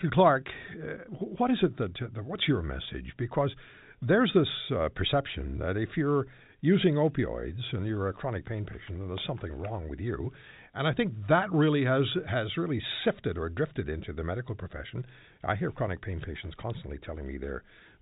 Clarke, uh, what is it that, that, what's your message? Because there's this uh, perception that if you're using opioids and you're a chronic pain patient, then there's something wrong with you. And I think that really has, has really sifted or drifted into the medical profession. I hear chronic pain patients constantly telling me their,